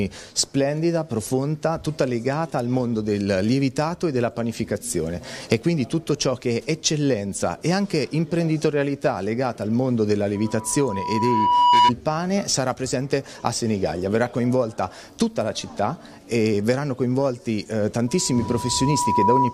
splendida, profonda, tutta legata al mondo del lievitato e della panificazione e quindi tutto ciò che è eccellenza e anche imprenditorialità legata al mondo della lievitazione e, dei, e del pane sarà presente a Senigallia. Verrà coinvolta tutta la città e verranno coinvolti eh, tantissimi professionisti che da ogni